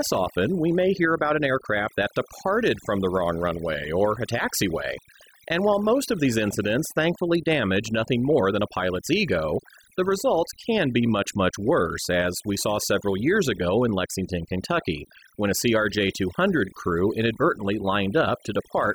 often, we may hear about an aircraft that departed from the wrong runway or a taxiway. And while most of these incidents thankfully damage nothing more than a pilot's ego, the results can be much, much worse, as we saw several years ago in Lexington, Kentucky, when a CRJ 200 crew inadvertently lined up to depart